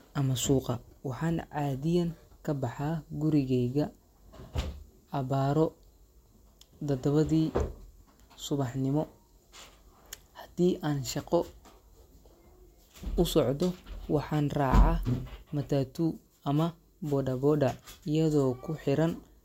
ama suuqa. Waxaan caadiyan ka baxaa gurigeyga abaaro 7:00 subaxnimo. Haddii aan shaqo u socdo, waxaan raacaa matatu ama bodaboda iyadoo ku xiran